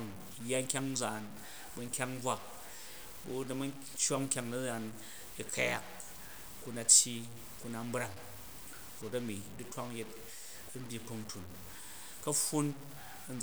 yya nkyang nzaani bu̱ nkyang nbvwak au na̱macwang nkyang na̱yaan u̱ kuyak ku na tyyi ku na nbrang rof a̱mi du̱twang yet n byyi kpungtun, ka̱pffun a̱mzan